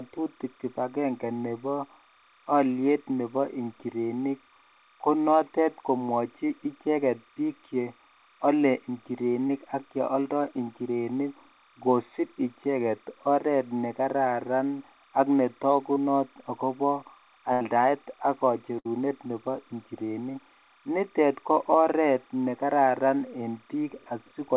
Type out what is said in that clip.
ngatutik kibagenge Nebo Aliet Nebo injirenik konotet icheket bik cheyale injirenik ak cheyoldo injirenik kosib icheket oret nekararan ak netakunot ak akobo aldaet akacherunet Nebo injirenik nitet KO oret nekararan en bik